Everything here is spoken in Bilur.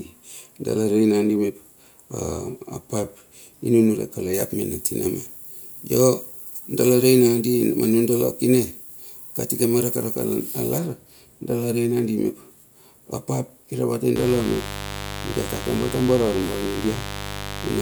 Dala rei nandi mep a pap inunure kalaiap mena tinama. Io dala rei nandi manu dala kine katika ma rakaraka nalar. Dala rei nandi mep a pap iravate dala mep. dia ta tamba tambar arbane dia,